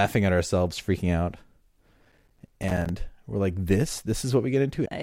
laughing at ourselves, freaking out, and we're like, "This, this is what we get into." I